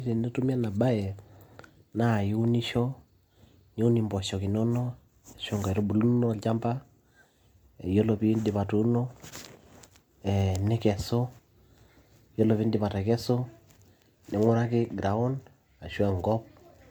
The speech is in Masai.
tenetumi ena baye naa iunisho niun impooshok inono ashu inkaitubulu inono tolchamba yiolo piindip atuuno ee nikesu yiolo piindip atekesu ning'uraki ground ashu enkop